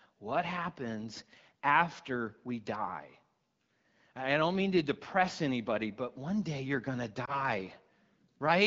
what happens after we die. I don't mean to depress anybody, but one day you're going to die, right?